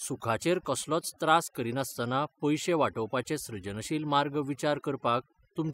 सुखाचेर कसलोच त्रास करिनासतना पयशे वाटोवपाचे सृजनशील मार्ग विचार करपाक तुमच्या